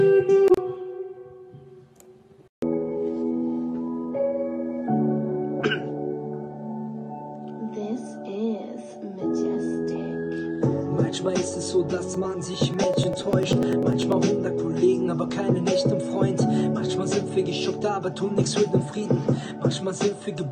wir tun nichts für den Frieden. Manchmal sind wir